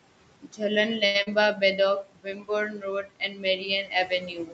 Jalan Lembah Bedok Wimborne Road and Merryn Avenue